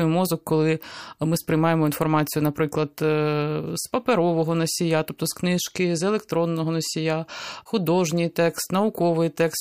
мозок, коли ми сприймаємо інформацію, наприклад, з паперового носія, тобто з книжки, з електронного носія, художній текст, науковий текст,